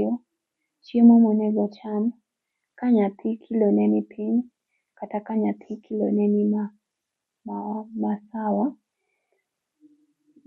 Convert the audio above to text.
chiemo ma onego ocham ka nyathi kilo ne ni piny kata ka nyathi kilo ne ni ma sawa.